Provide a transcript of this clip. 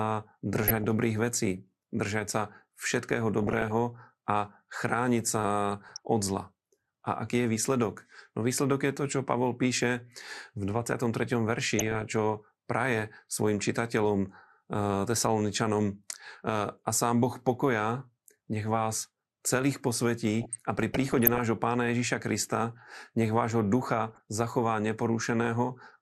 sa držať dobrých vecí, držať sa všetkého dobrého a chrániť sa od zla. A aký je výsledok? No výsledok je to, čo Pavol píše v 23. verši a čo praje svojim čitateľom, eh, tesaloničanom. Eh, a sám Boh pokoja nech vás celých posvetí a pri príchode nášho Pána Ježiša Krista nech vášho ducha zachová neporušeného